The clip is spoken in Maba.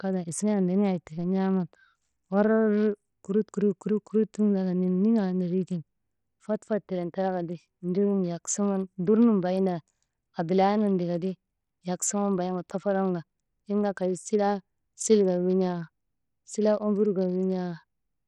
ka tan, isiŋak niniŋak tika n̰aaman hor kuruk, kuruk, kuruk, tuŋun laka niniŋ anindrii kin fat fat tiren talaka ti njurun yak suŋun dur nun dayin tan, abilaa nun tikati yak suŋun bayin ka tofoloŋka. Tiŋkaa kay silaa sil kan win̰aa, silaa ombur kan win̰aa,